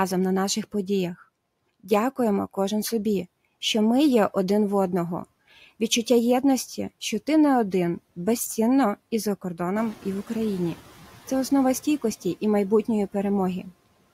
разом на наших подіях. Дякуємо кожен собі, що ми є один в одного. Відчуття єдності, що ти не один, безцінно і за кордоном, і в Україні. Це основа стійкості і майбутньої перемоги.